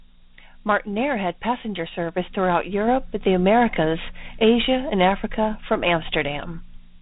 Martinair had passenger service throughout Europe, the Americas, Asia, and Africa from Amsterdam.